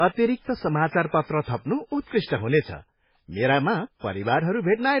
अतिरिक्त समाचारपत्र थप्नु उत्कृष्ट हुनेछ! मेरामा परिवारहरू भेट्न